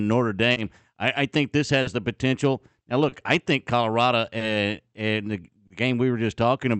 Notre Dame. I, I think this has the potential. Now, look, I think Colorado and, uh, and the game we were just talking